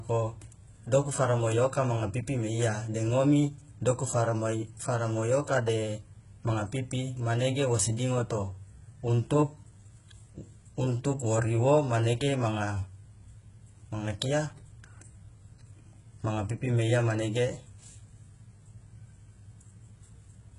nako doku faramoi oka manga pipi meiya de ngomi doku faramoi faramoi oka de manga pipi manege wosi dingoto untuk untuk wo riwo manege manga manga kia manga meiya manege.